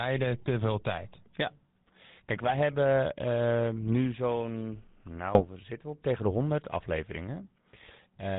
beiden, te veel tijd. Ja. Kijk, wij hebben eh, nu zo'n, nou, we zitten op tegen de 100 afleveringen.